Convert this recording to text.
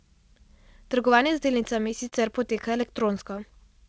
Trgovanje z delnicami sicer poteka elektronsko.